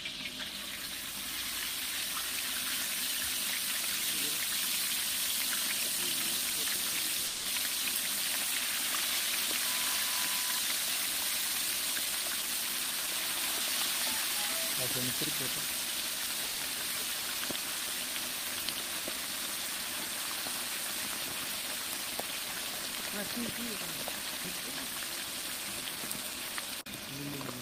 okay திருப்பி